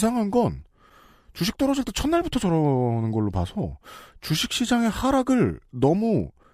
이상한 건 주식 떨어질 때 첫날부터 저러는 걸로 봐서 주식 시장의 하락을 너무